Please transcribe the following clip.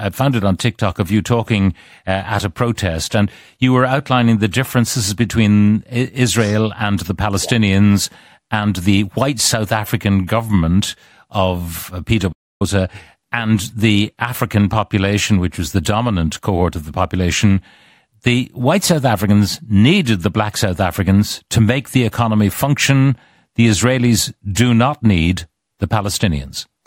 I found it on TikTok, of you talking uh, at a protest, and you were outlining the differences between Israel and the Palestinians and the white South African government of uh, P.W. Botha and the African population, which was the dominant cohort of the population, the white South Africans needed the black South Africans to make the economy function. The Israelis do not need the Palestinians.